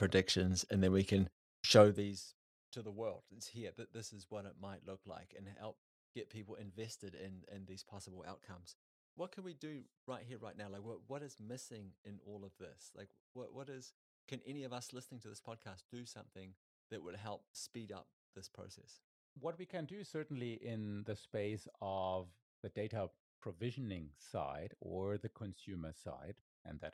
predictions, and then we can show these to the world. It's here that this is what it might look like and help get people invested in, in these possible outcomes what can we do right here, right now? Like, what, what is missing in all of this? Like, what, what is, can any of us listening to this podcast do something that would help speed up this process? What we can do, certainly in the space of the data provisioning side or the consumer side, and that